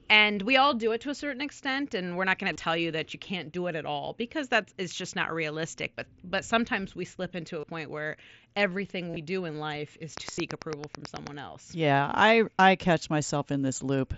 and we all do it to a certain extent and we're not going to tell you that you can't do it at all because that's it's just not realistic but but sometimes we slip into a point where everything we do in life is to seek approval from someone else yeah i i catch myself in this loop